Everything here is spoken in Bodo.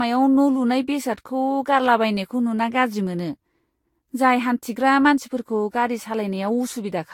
लामायाव न' लुनाय बेसादखौ गारलाबायनायखौ नुना गाज्रि मोनो, जाय हानथिग्रा मानसिफोरखौ गारि सालायनायाव असुबिदा